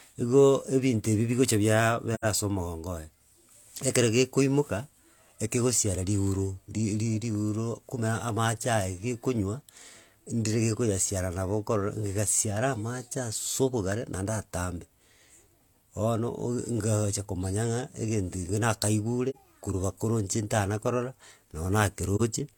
igooo ebinto ebio bigocha biaaa bera ase omogongo oye. Ekero gekoimoka egekosiara riuro ri riuro kumbe na amache aya egekonywa, ndire gekoyasiara nabo okorora gegasiara amache ase obogare naende atambe, bono ongaacha komanya ng'a egento eke nakaigure, korwa bakoro inche ntana korora nonye nakeroche,